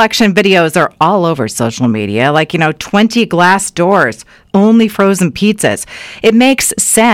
selection videos are all over social media, like, you know, 20 glass doors only frozen pizzas. It makes sense.